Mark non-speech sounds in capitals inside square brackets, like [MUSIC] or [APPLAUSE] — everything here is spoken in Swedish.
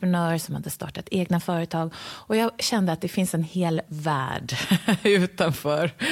entreprenörer, som hade startat egna företag. Och jag kände att det finns en hel värld [LAUGHS] utanför,